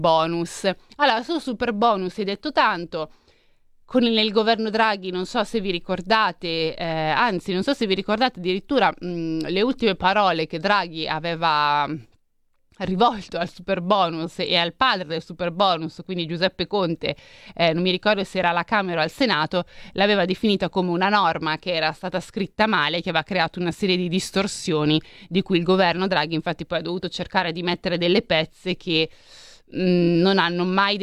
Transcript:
bonus. Allora, sul super bonus si è detto tanto con il governo Draghi, non so se vi ricordate, eh, anzi non so se vi ricordate addirittura mh, le ultime parole che Draghi aveva rivolto al super bonus e al padre del super bonus, quindi Giuseppe Conte, eh, non mi ricordo se era alla Camera o al Senato, l'aveva definita come una norma che era stata scritta male, che aveva creato una serie di distorsioni di cui il governo Draghi infatti poi ha dovuto cercare di mettere delle pezze che Mm, non hanno mai